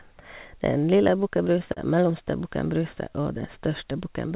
Den lille bukken Bruse, mellomste bukken Bruse og den største bukken